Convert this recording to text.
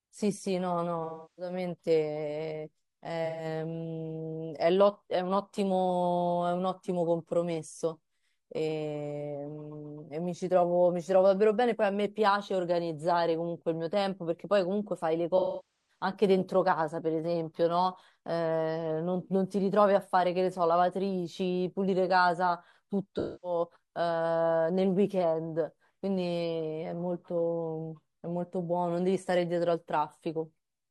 Sì, sì, no, no, assolutamente. ehm, è, l'ot- è un ottimo, è un ottimo compromesso ehm, e, mi ci trovo, mi ci trovo davvero bene. Poi a me piace organizzare comunque il mio tempo perché poi comunque fai le anche dentro casa, per esempio, no? Eh, non, non ti ritrovi a fare, che ne so, lavatrici, pulire casa tutto eh, nel weekend. Quindi è molto, è molto buono, non devi stare dietro al traffico.